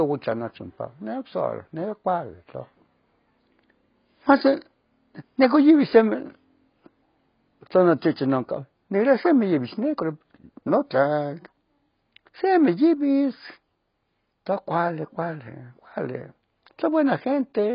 youitlan nochi pos ora, neh ya cuali tla ohcon. Masi nicoyivis se tla nochichi noncan, niquilia nicoyivis necropn no tlac se miyivis, toua cuali, cuali, cuali tla buena gente,